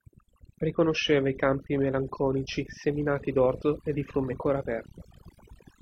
Riconosceva i campi melanconici seminati d'orzo e di frumento ancora verde.